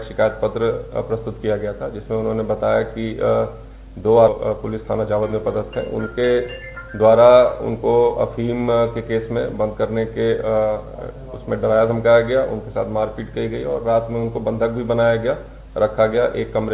शिकायत पत्र प्रस्तुत किया गया था जिसमें उन्होंने बताया कि दो पुलिस थाना जावद में पदस्थ हैं उनके द्वारा उनको अफीम के केस में बंद करने के उसमें डराया धमकाया गया उनके साथ मारपीट की गई और रात में उनको बंधक भी बनाया गया रखा गया एक कमरे